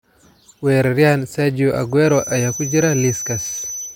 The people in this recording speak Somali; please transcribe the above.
Weeraryahan Sergio Aguero ayaa ku jira liiskaas.